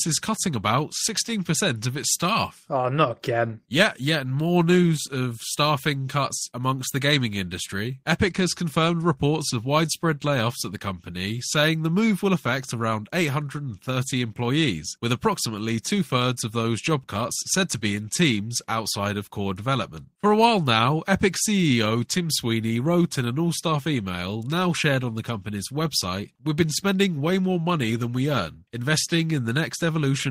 is cutting about 16% of its staff. Oh, not again. Yeah, yet more news of staffing cuts amongst the gaming industry. Epic has confirmed reports of widespread layoffs at the company, saying the move will affect around 830 employees, with approximately two thirds of those job cuts said to be in teams outside of core development. For a while now, Epic CEO Tim Sweeney wrote in an all staff email, now shared on the company company's website, we've been spending way more money than we earn, investing in the next evolution